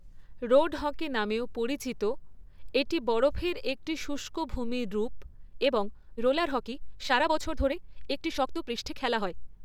Road hockey নামেও পরিচিত, এটি বরফের একটি শুষ্ক ভূমির রূপ এবং রোলার হকি সারা বছর ধরে একটি শক্ত পৃষ্ঠে খেলা হয়।